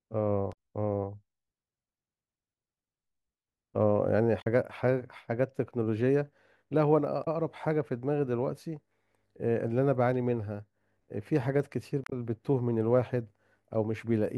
اه اه اه يعني حاجات حاج- حاجات تكنولوجية لا هو انا اقرب حاجة في دماغي دلوقتي آه، اللي انا بعاني منها آه، في حاجات كتير مثلا بتتوه من الواحد او مش